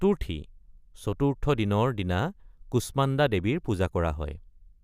চতুৰ্থী (চতুৰ্থ দিন)ৰ দিনা কুষ্মাণ্ডা দেৱীৰ পূজা কৰা হয়।